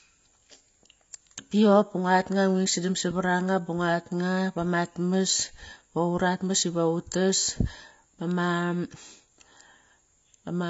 tapiok ba nguat nga. Nguing sadam savar anga ba nguat nga vamat mas. Va urat mas iva utas. Ama